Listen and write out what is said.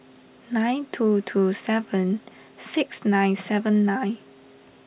nine two two seven six nine seven nine